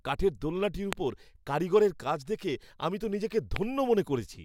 কাঠের দোলনাটির ওপর কারিগরের কাজ দেখে আমি তো নিজেকে ধন্য মনে করেছি।